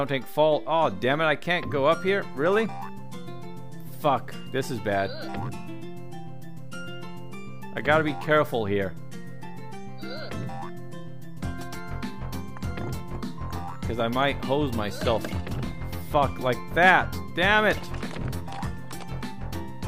take fall. Oh, damn it, I can't go up here? Really? Fuck, this is bad. I gotta be careful here. Because I might hose myself. Fuck, like that. Damn it.